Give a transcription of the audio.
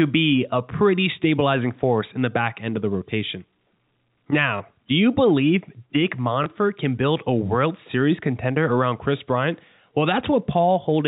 be a pretty stabilizing force in the back end of the rotation. Now, do you believe Dick Monfort can build a World Series contender around Kris Bryant? Well, that's what Paul Holden